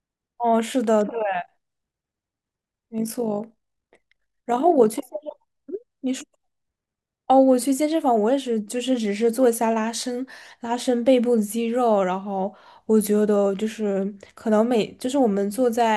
哦，是的，对，没错。然后我去健身，你说。哦，我去健身房，我也是，就是只是做一下拉伸，拉伸背部的肌肉，然后我觉得就是可能每，就是我们坐